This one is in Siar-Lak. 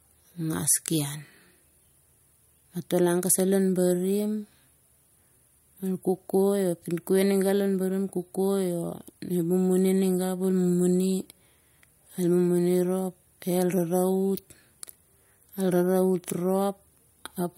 ep ngas ki han. matol han kasai lon barim kokoi oh mumuni, mumuni rop el raravut, raravut rop ap